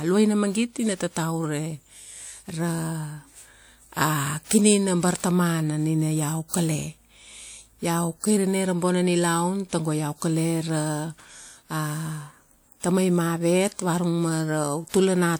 a luaina magit ina tata ure, ra, a kini na bartamana nina iau kale. Iau kairane ra bona nilaun tago iau kale ra, tamai mavet varung ma autula